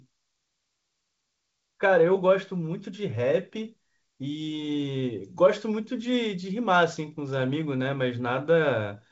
Cara, eu gosto muito de rap e gosto muito de, de rimar, assim, com os amigos, né? Mas nada.